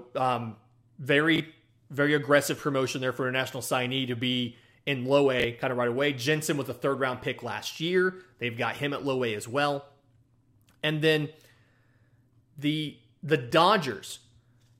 um, very, very aggressive promotion there for international signee to be in low A kind of right away. Jensen was a third round pick last year. They've got him at low A as well. And then the the Dodgers,